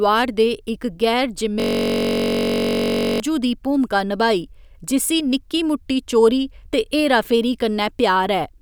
परोआर दे इक गैर जिम्मेवार बिरजू दी भूमिका नभाई, जिस्सी निक्की मुट्टी चोरी ते हेरा फेरी कन्नै प्यार ऐ।